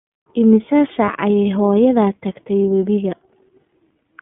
Immisa saac ayay hooyadaa tagtay webiga?